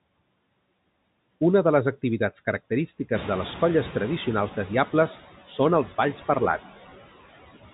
Una de les activitats característiques de les colles tradicionals de diables són els balls parlats.